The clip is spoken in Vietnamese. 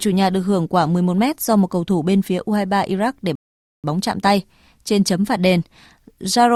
chủ nhà được hưởng quả 11 m do một cầu thủ bên phía U23 Iraq để bóng chạm tay trên chấm phạt đền. Jaroen